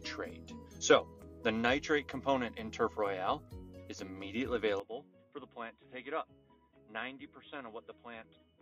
nitrate. So, the nitrate component in Turf Royale is immediately available for the plant to take it up. 90% of what the plant